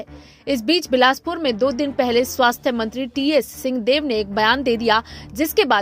इस बीच बिलासपुर में दो दिन पहले स्वास्थ्य मंत्री टी एस सिंहदेव ने एक बयान दे दिया जिसके